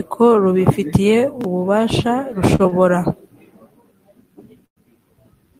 rubifitiye ububasha rushobora